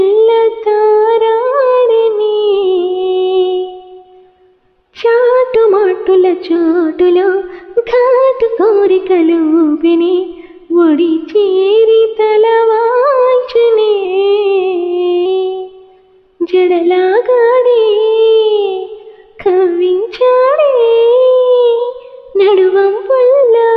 వెళ్ళ తారాడిని చాటు మాటుల చోటులో ఘాటు కోరికలు విని ఒడి చేరి తలవాల్చునే జడలాగాడే కవ్వించాడే